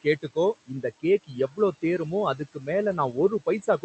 கேட்டுக்கோ! இந்த கேக் எவ்ளோ தேறுமோ அதுக்கு மேல நான் ஒரு பைசா கூட கொடுக்க